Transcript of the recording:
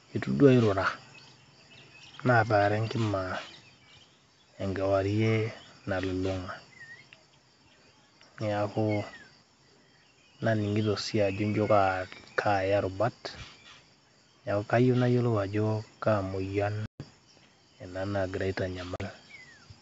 etu duo airura nataara enkima enkewarie nalulung'a niaku, naning'ito sii ajo injio kaaya irubat neeku kayieu nayiolou ajo kaa moyian ena naagira aitanyamal.